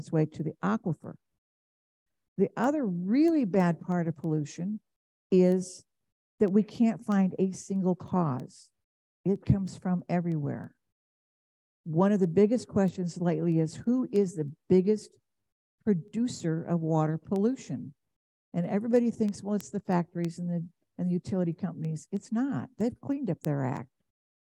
its way to the aquifer. The other really bad part of pollution is that we can't find a single cause. It comes from everywhere. One of the biggest questions lately is who is the biggest producer of water pollution? And everybody thinks, well, it's the factories and the, and the utility companies. It's not. They've cleaned up their act.